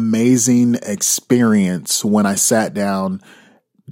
amazing experience when I sat down